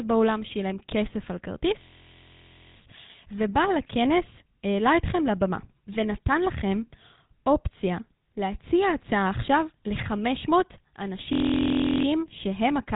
באולם שילם כסף על כרטיס, ובא לכנס, העלה אתכם לבמה, ונתן לכם אופציה להציע הצעה עכשיו ל-500 אנשים שהם הקהל